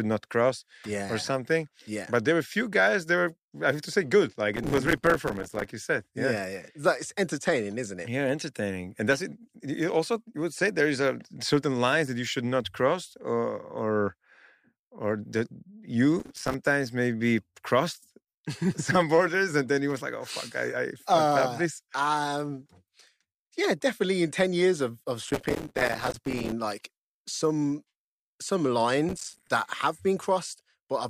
not cross yeah. or something. Yeah. But there were a few guys there. were I have to say good. Like it was mm-hmm. real performance, like you said. Yeah, yeah. yeah. It's, like, it's entertaining, isn't it? Yeah, entertaining. And that's it. You also you would say there is a certain lines that you should not cross or or or that you sometimes maybe crossed some borders and then he was like, oh fuck, I, I fucked uh, up this. Um yeah, definitely in 10 years of, of stripping, there has been like some some lines that have been crossed, but I've